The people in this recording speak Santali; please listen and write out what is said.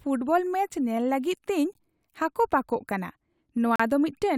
ᱯᱷᱩᱴᱵᱚᱞ ᱢᱮᱪ ᱧᱮᱞ ᱞᱟᱹᱜᱤᱫ ᱛᱮᱧ ᱦᱟᱠᱚᱯᱟᱠᱚᱜ ᱠᱟᱱᱟ ! ᱱᱚᱣᱟ ᱫᱚ ᱢᱤᱫᱴᱟᱝ